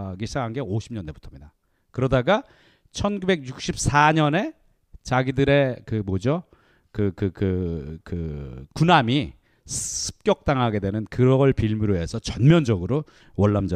시작한 게 50년대부터입니다. 그러다가 1964년에 자기들의 그 뭐죠? 그그그 그, 그, 그 군함이 습격당하게 되는 그걸 빌미로 해서 전면적으로 월남전에